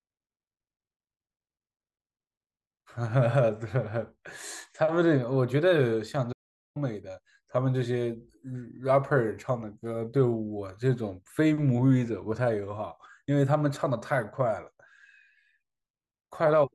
对，他们这个，我觉得像这美的，他们这些嗯 rapper 唱的歌，对我这种非母语者不太友好，因为他们唱的太快了，快到我